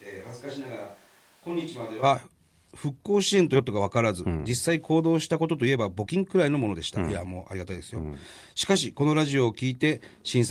えー、恥ずかしながら、今日までは復興支援とことが分からず、うん、実際行動したことといえば募金くらいのものでした。うん、いや、もうありがたいですよ。うん、しかし、このラジオを聞いて、震